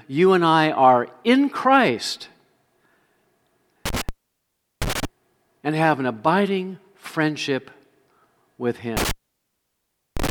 you and I are in Christ and have an abiding friendship with Him.